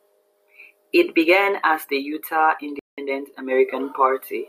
It began as the Utah Independent American Party.